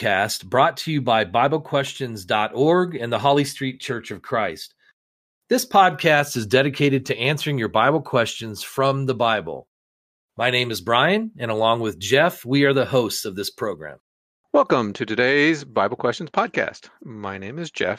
brought to you by BibleQuestions.org and the Holly Street Church of Christ. This podcast is dedicated to answering your Bible questions from the Bible. My name is Brian, and along with Jeff, we are the hosts of this program. Welcome to today's Bible Questions podcast. My name is Jeff,